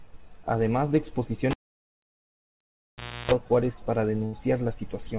Además de exposiciones Juárez para denunciar la situación.